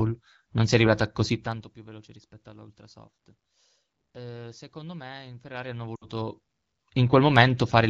Bull non si è rivelata così tanto più veloce rispetto alla Soft. Eh, secondo me in Ferrari hanno voluto in quel momento fare